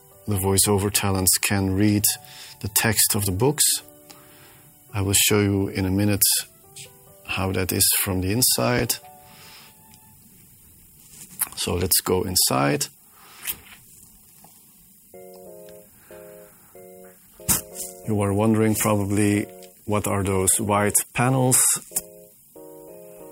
the voiceover talents can read the text of the books. I will show you in a minute how that is from the inside. So let's go inside. You are wondering probably what are those white panels